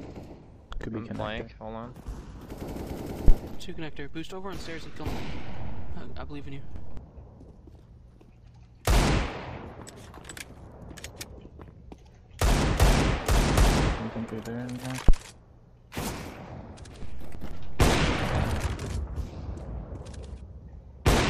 Could be i blank, hold on. Two connector, boost over on stairs and kill him. I, I believe in you. there